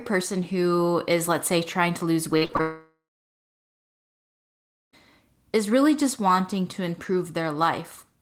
person who is, let's say, trying to lose weight or is really just wanting to improve their life.